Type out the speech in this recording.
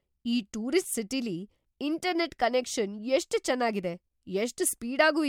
ಈ ಟೂರಿಸ್ಟ್ ಸಿಟಿಲಿ internet connection ಎಷ್ಟ್ ಚೆನ್ನಾಗಿದೆ, ಎಷ್ಟ್ ಸ್ಪೀಡಾಗೂ